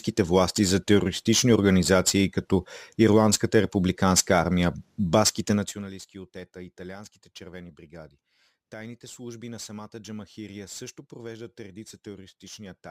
власти за терористични организации като Ирландската републиканска армия, баските националистки от ЕТА, италианските червени бригади. Тайните служби на самата Джамахирия също провеждат редица терористични атаки,